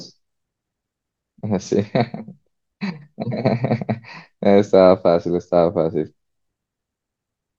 Sí. Estaba fácil, estaba fácil.